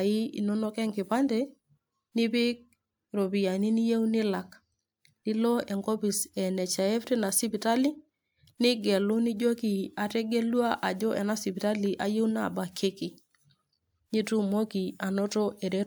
inono enkipande, nipik iropiani niyou nilak, nilo enkop e NHIF teina sipitali, nigelu nijoki ategelua ajo ayou neaku ena sipitali ayou nabakieki. Nitumoki ainoto